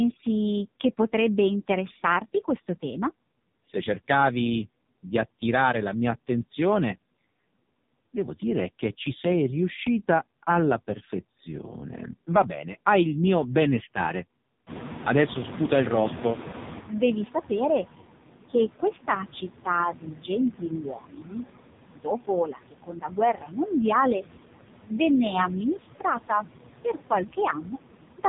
Pensi che potrebbe interessarti questo tema? Se cercavi di attirare la mia attenzione, devo dire che ci sei riuscita alla perfezione. Va bene, hai il mio benestare. Adesso sputa il rospo. Devi sapere che questa città di gentiluomini, dopo la seconda guerra mondiale, venne amministrata per qualche anno